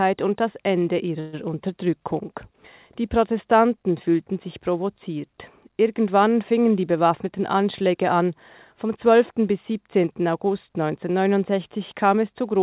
und das Ende ihrer Unterdrückung. Die Protestanten fühlten sich provoziert. Irgendwann fingen die bewaffneten Anschläge an vom 12. bis 17. August 1969 kam es zu